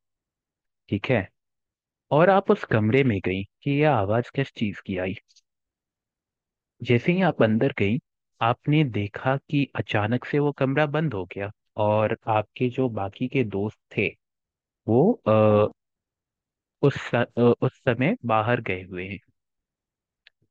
ठीक है और आप उस कमरे में गई कि यह आवाज किस चीज की आई जैसे ही आप अंदर गई आपने देखा कि अचानक से वो कमरा बंद हो गया और आपके जो बाकी के दोस्त थे वो आ, उस स- अ, उस समय बाहर गए हुए हैं